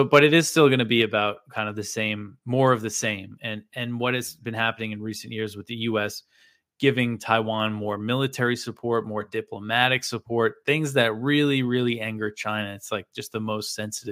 but it is still going to be about kind of the same, more of the same, and and what has been happening in recent years with the U.S. giving Taiwan more military support, more diplomatic support, things that really, really anger China. It's like just the most sensitive